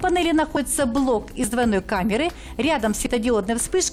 панели находится блок из двойной камеры, рядом светодиодная вспышка